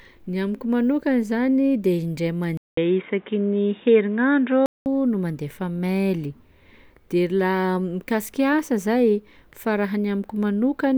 Ny manokany zany de indray mandeha isaky ny herignandro aho no mandefa maily, de laha mikasiky asa zay, fa raha ny amiko manokany